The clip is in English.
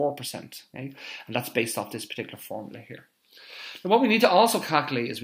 4%. Okay? And that's based off this particular formula here. Now what we need to also calculate is we